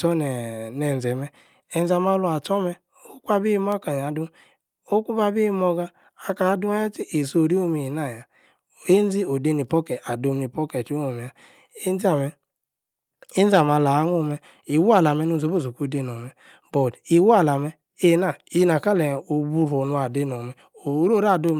tchor-nenze-meh, enze-ah-meh-aluan tchor-ameh, oku-abi-ma-ka-nyia adun oku-ba-bi-morga akun dun ayah-tchiii iso-rio meina yah, einzi-ameh einze-ameh alah-huan-meh, e-wallah-meh nun-suppose-okun dei no'm meh, but e-walla-ameh eina-e-nakaleeh-obrufor nua-dei nor'm-meh. orori-ado'm